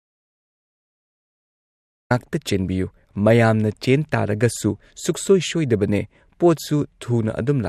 ꯉꯥꯛꯇ ꯆꯦꯟꯕꯤꯌꯨ ꯃꯌꯥꯝꯅ ꯆꯦꯟ ꯇꯥꯔꯒꯁꯨ ꯁꯨꯛꯁꯣꯢ ꯁꯣꯏꯗꯕꯅꯦ ꯄꯣꯠꯁꯨ ꯊꯨꯅ ꯑꯗꯨꯝ